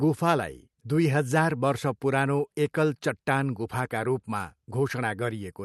गुफालाई दुई हजार वर्ष पुरानो एकल चट्टान गुफाका रूपमा घोषणा गरिएको